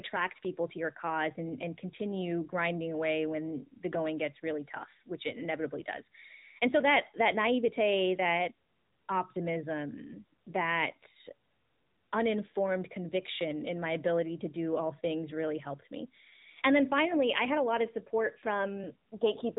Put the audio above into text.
attract people to your cause and, and continue grinding away when the going gets really tough, which it inevitably does. And so that that naivete, that optimism, that uninformed conviction in my ability to do all things really helped me. And then finally, I had a lot of support from gatekeepers